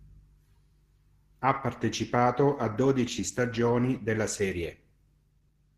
Ha partecipato a dodici stagioni della serie.